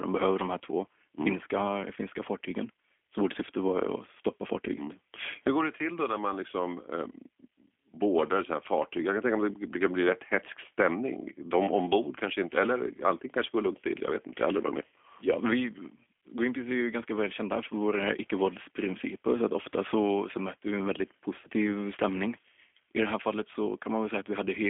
De behöver de här två mm. finska, finska fartygen. Så vårt syfte var ju att stoppa fartyget. Mm. Hur går det till då när man liksom eh, bårdar så här fartyg. Jag kan tänka mig att det kan bli rätt hetsk stämning. De ombord kanske inte, eller allting kanske går lugnt till. Jag vet inte, jag har aldrig varit med. Ja, vi, Greenpeace är ju ganska välkända för våra icke-våldsprinciper, så att ofta så, så möter vi en väldigt positiv stämning. I det här fallet så kan man väl säga att vi hade